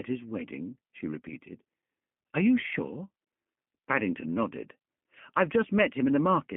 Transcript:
his wedding, she repeated. Are you sure? Paddington nodded. I've just met him in the market,